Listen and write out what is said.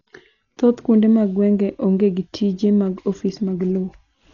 thoth kuonde mag gwenge onge gi tije mag ofis mag lowo